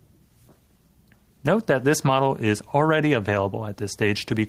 Note that this model is already available at this stage to be